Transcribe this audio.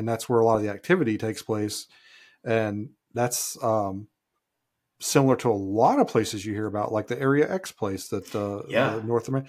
and that's where a lot of the activity takes place and that's um, similar to a lot of places you hear about, like the Area X place that uh, yeah. uh, North America.